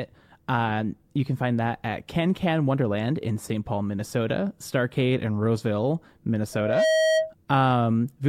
um, you can find that at Can Can Wonderland in St. Paul, Minnesota, Starcade in Roseville, Minnesota. Um,